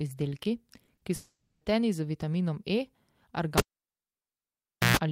izdelki, ki obogateni z vitaminom E,